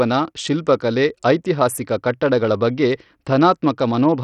ಶಿಲ್ಪಕಲೆ, ಐತಿಹಾಸಿಕ ಕಟ್ಟಡಗಳ ಬಗ್ಗೆ ಧನಾತ್ಮಕ